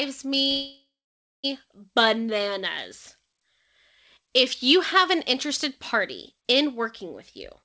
me bananas. If you have an interested party in working with you,